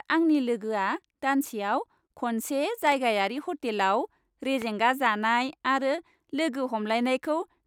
आंनि लोगोआ दानसेयाव खनसे जायगायारि ह'टेलाव रेजेंगा जानाय आरो लोगो हमलायनायखौ